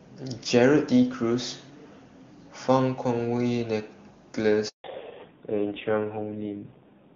Gerald De Cruz Fang Kuo Wei Nicholas and Cheang Hong Lim